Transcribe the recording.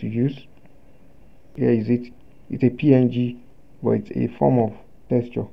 to use here is it it's a png but it's a form of texture